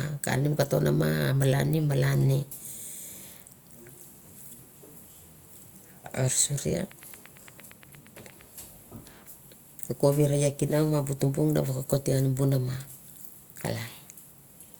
malani malani an surie u ko virie e kinagu ma bu tubung na vakokotie ian bu mama.